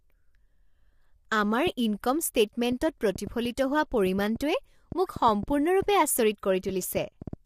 আমাৰ ইনকম ষ্টেটমেণ্টত প্ৰতিফলিত হোৱা পৰিমাণটোৱে মোক সম্পূৰ্ণৰূপে আচৰিত কৰি তুলিছে।